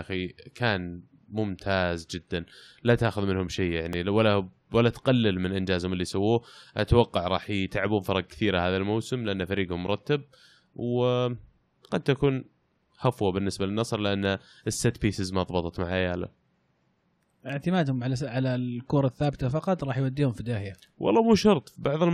اخي كان ممتاز جدا لا تاخذ منهم شيء يعني ولا ولا تقلل من انجازهم اللي سووه اتوقع راح يتعبون فرق كثيره هذا الموسم لان فريقهم مرتب وقد تكون هفوه بالنسبه للنصر لان الست بيسز ما ضبطت مع عياله اعتمادهم على على الكره الثابته فقط راح يوديهم في داهيه والله مو شرط بعض